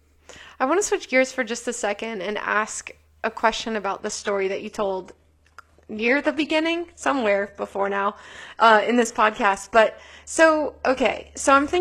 I want to switch gears for just a second and ask a question about the story that you told near the beginning, somewhere before now, uh, in this podcast. But so, okay, so I'm